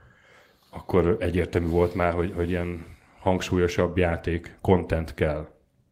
akkor egyértelmű volt már, hogy, hogy ilyen hangsúlyosabb játék, content kell